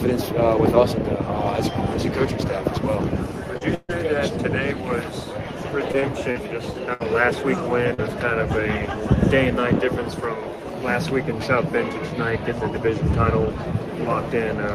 confidence uh, with us and uh, as, as a coaching staff as well. Would you say that today was? Redemption, just how last week went, it was kind of a day and night difference from last week in South Bend to tonight, get the division title locked in uh,